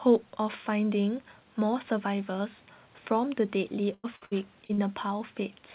hope of finding more survivors from the deadly earthquake in Nepal fades